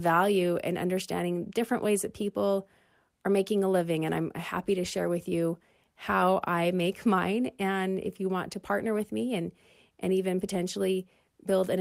value in understanding different ways that people are making a living, and I'm happy to share with you how I make mine. And if you want to partner with me and and even potentially build an